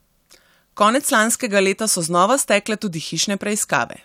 Konec lanskega leta so znova stekle tudi hišne preiskave.